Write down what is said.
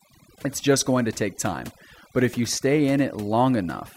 It's just going to take time. But if you stay in it long enough,